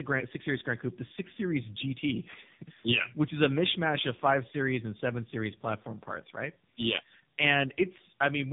Grand Six Series Grand Coupe, the Six Series GT. yeah, which is a mishmash of five series and seven series platform parts, right? Yeah, and it's I mean